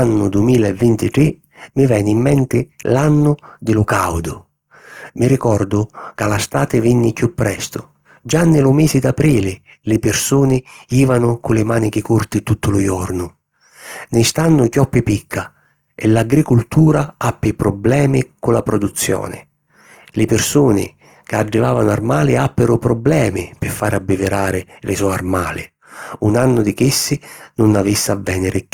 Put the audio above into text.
l'annu dumila e vintitrì, mi veni in menti l'annu di lu càudu. Mi ricordu ca la stati vinni chiù prestu, già nni lu misi d'aprili li pirsuni jìvanu cu li mànichi curti tuttu lu jornu. Nni st'annu chioppi picca e l'agricultura appi problemi cu la produzioni. Li pirsuni ca addivàvanu armali àppiru problemi pi fari abbivirari li so' armali. Un annu di chissi nun avissi a vèniri